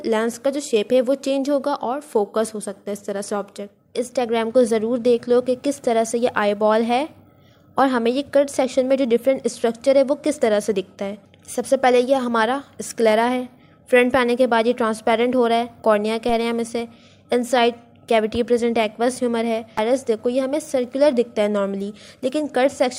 lens का जो shape है वो चेंज होगा और फोकस हो सकता है इस तरह से ऑब्जेक्ट इंस्टाग्राम को ज़रूर देख लो कि किस तरह से ये आई बॉल है और हमें ये कट सेक्शन में जो डिफरेंट स्ट्रक्चर है वो किस तरह से दिखता है सबसे पहले ये हमारा स्क्लेरा है फ्रंट पे आने के बाद ये ट्रांसपेरेंट हो रहा है कॉर्निया कह रहे हैं हम इसे inside cavity present aqueous humour है वायरस देखो ये हमें सर्कुलर दिखता है नॉर्मली लेकिन कट सेक्शन